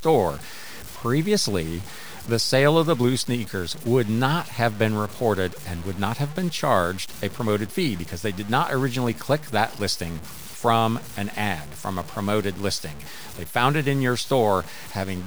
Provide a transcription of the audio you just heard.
store. Previously, the sale of the blue sneakers would not have been reported and would not have been charged a promoted fee because they did not originally click that listing from an ad, from a promoted listing. They found it in your store, having